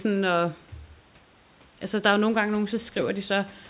sådan at... Altså, der er jo nogle gange nogen, så skriver de så...